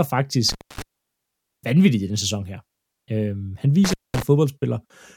faktisk vanvittigt i den sæson her. Øhm, han viser, en fodboldspiller,